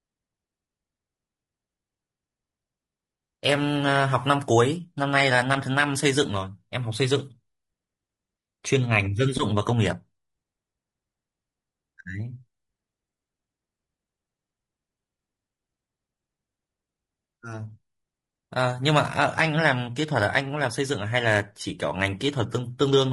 Em ờ, học năm cuối, năm nay là năm thứ năm xây dựng rồi. Em học xây dựng, chuyên ngành dân dụng và công nghiệp. Đấy. Vâng. Ờ, nhưng mà ờ, anh cũng làm kỹ thuật là anh cũng làm xây dựng à? hay là chỉ kiểu ngành kỹ thuật tương tương đương